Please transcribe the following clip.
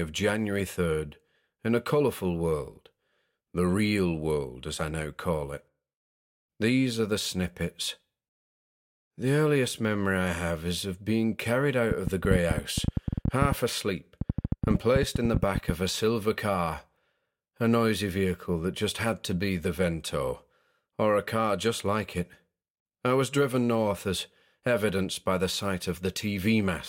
of January 3rd in a colourful world, the real world as I now call it. These are the snippets. The earliest memory I have is of being carried out of the grey house, half asleep, and placed in the back of a silver car, a noisy vehicle that just had to be the Vento, or a car just like it. I was driven north as evidenced by the sight of the TV mast